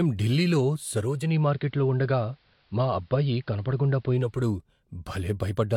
ఢిల్లీలో సరోజినీ మార్కెట్లో ఉండగా మా అబ్బాయి కనపడకుండా పోయినప్పుడు భలే భయపడ్డాను.